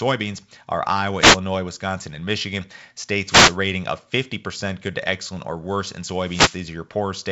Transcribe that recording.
soybeans are Iowa, Illinois, Wisconsin, and Michigan. States with a rating of 50% good to excellent or worse and soybeans. These are your poorer